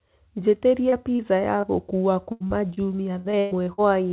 njitiria pizza ya gukũũwa kũma jumia thaaĩmwe hwaĩnĩ